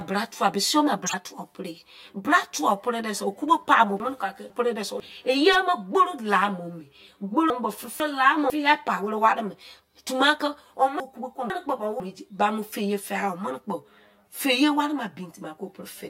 bra tuwa bise yọụ ma bra tuwa wọ preyọ bra tuwa wọ pre dem self wọ ma okuba paimo wo pre demself iye ma gboro mọ lamọ fẹ fiai wo mẹnẹ kpo ba wo no okuba kẹ ba fẹ yẹ fiyạ, fẹyẹ warẹ bạin wọ prẹ fẹ